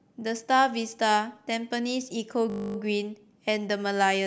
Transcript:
The Star Vista Tampines Eco Green and The Merlion